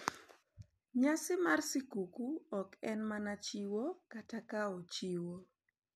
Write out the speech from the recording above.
Nyasi mar skuku ok en mana chiwo kata kawo chiwo.